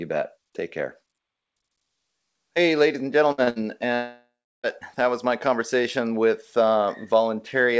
You bet. Take care. Hey, ladies and gentlemen, and it. That was my conversation with uh, voluntarist